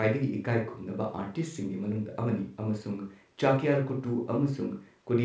ꯈ꯭ꯋꯥꯏꯗꯒꯤ ꯏꯀꯥꯢꯈꯨꯝꯅꯕ ꯑꯥꯔꯇꯤꯁꯠꯁꯤꯡꯒꯤ ꯃꯅꯨꯡꯗ ꯑꯃꯅꯤ ꯑꯃꯁꯨꯡ ꯆꯛꯌꯥꯔ ꯀꯨꯇꯨ ꯑꯃꯁꯨꯡ